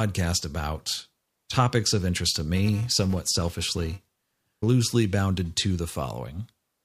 podcast about topics of interest to me, somewhat selfishly, loosely bounded to the following